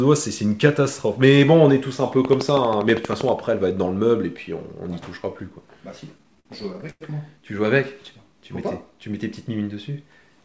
doigts c'est une catastrophe mais bon on est tous un peu comme ça hein. mais de toute façon après elle va être dans le meuble et puis on n'y touchera plus quoi bah si on joue avec moi tu joues avec tu, mets, tes, petites mimines dessus